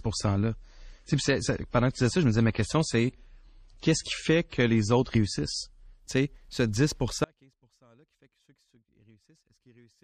%-là. pendant que tu disais ça, je me disais, ma question, c'est qu'est-ce qui fait que les autres réussissent? T'sais, ce 10 réussissent